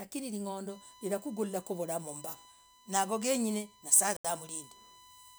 lakini lindoo hirakugulahku. Vulamm mbaaah niogogenginee.